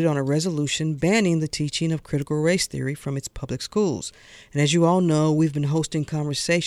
on a resolution banning the teaching of critical race theory from its public schools. And as you all know, we've been hosting conversations